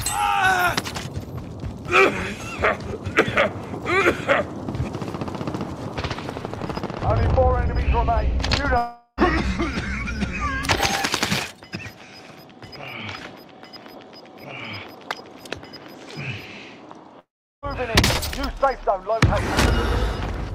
Only four enemies remain. You know moving in. New safe zone located.